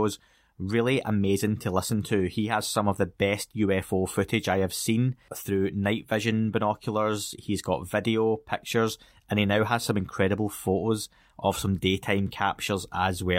really amazing to listen to. He has some of the best UFO footage I have seen through night vision binoculars. He's got video, pictures, and he now has some incredible photos of some daytime captures as